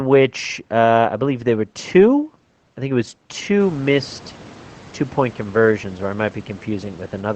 which uh, I believe there were two. I think it was two missed two point conversions, or I might be confusing it with another